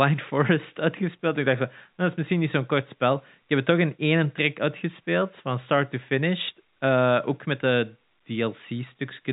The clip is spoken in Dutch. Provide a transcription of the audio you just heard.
Blind Forest uitgespeeld. Ik dacht van, nou, dat is misschien niet zo'n kort spel. Ik heb het toch in één trek uitgespeeld, van start to finish. Eh, ook met de DLC-stukje